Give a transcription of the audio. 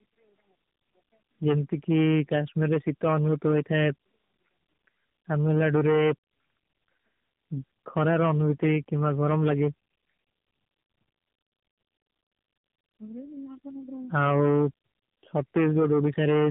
ଜନତି କୀ କାଶ୍ମେରେ ସିତା ଅନୁଥୋ ଇତାଯ ହମେଲାଡୁରେ ଘରାର ଅନୁଥୋ ଇତାଯ କେମା ଘରମ ଲାଗେ। ଆଓ ଗୋଡୀ ସାରେ